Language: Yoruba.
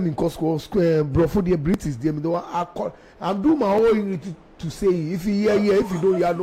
mi nkɔ sukuu ɛɛ burɔfo deɛ british deɛ mi de wa akɔ i do my whole english to, to say if you hear hear if you don't hear